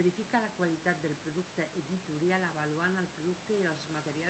Verifica la qualitat del producte editorial avaluant el producte i els materials